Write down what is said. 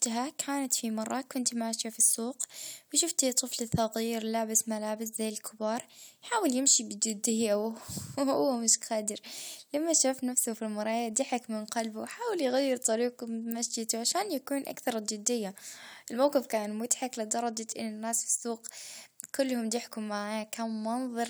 تحاول أنها تنقص اه فوق كرسي لكنها تغلط في الحسابات وتطيح بطريقة تضحك هلبا